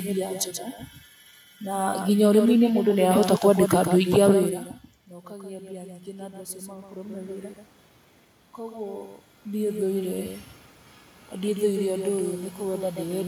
mbia njega. Na nginya ũrĩmi-inĩ mũndũ nĩ ahota kũandĩka andũ aingĩ a wĩra na ũkagĩa mbia nyingĩ, na andu acio magakorwo me wĩra. Kwoguo niĩ thũire, ndithũire ũndũ ũyũ, nĩ kũwenda ndĩwendete.